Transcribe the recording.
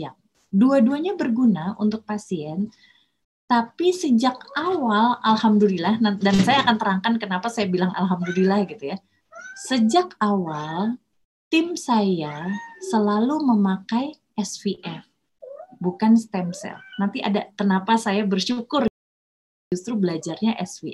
Dua-duanya berguna untuk pasien, tapi sejak awal alhamdulillah dan saya akan terangkan kenapa saya bilang alhamdulillah gitu ya sejak awal tim saya selalu memakai SVF bukan stem cell nanti ada kenapa saya bersyukur justru belajarnya SVF